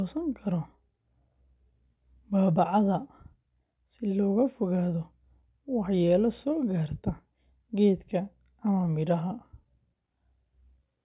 goosan karo baabacada si looga fogaado waxyeello soo gaarta geedka ama midhaha, waayo